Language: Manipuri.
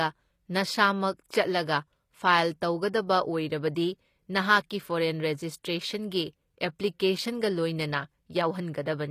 ꯅꯁꯥꯃꯛ ꯆꯠꯂꯒ ꯐꯥꯏꯜ ꯇꯧꯒꯗꯧꯕ ꯑꯧꯏꯔꯕꯗꯤ ꯅꯍꯥꯛꯀꯤ ꯐꯣꯔꯦꯟ ꯔꯦꯖꯤꯁꯇ꯭ꯔꯦꯁꯟꯒꯤ ꯑꯦꯞꯂꯤꯀꯦꯁꯟꯒ ꯂꯣꯏꯅꯅ ꯌꯥꯎꯍꯟꯒꯗꯕꯅꯤ꯫